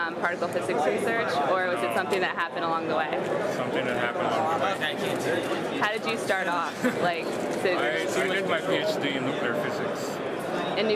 um, particle physics research, or was it something that happened along the way? Something that happened along the way. How did you start off? like, did I, I did my PhD in nuclear physics. In